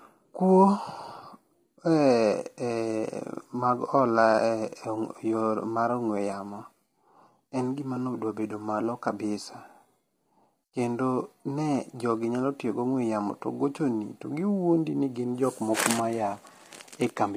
Kwo eh mag hola eyor on g'ue yamo en gima ne odwa bed malo kabisa. Kendo ne jogi nyalo tiyo gi ong'ue yamo to giwuondi ni gia e kambi